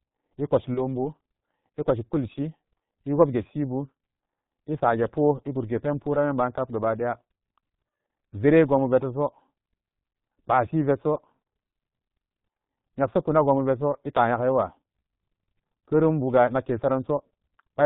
ikoshi lombu ikoshi kolishi newobge shibu isogepor iborkigel penporan menba gkap gaba deya fere gunbu reteso kpashi veso nyasi kona gonbu valeso itan ya ga wa feren bukaga nakke veranso pat